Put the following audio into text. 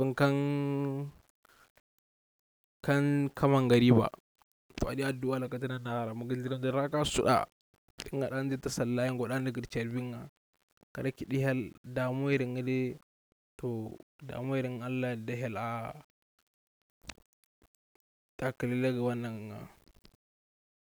kan kan ka mangariba aɗi adu'a laka ti nda na hara, raka'a asuɗa nzita sallaya nga kwa ɗa ɗukar charbi nga kara kiɗi hyel damuwa nga, to damuwa yar nga hyel ta kure la ga.